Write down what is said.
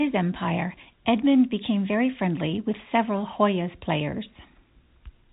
his empire, Edmond became very friendly with several Hoyas players.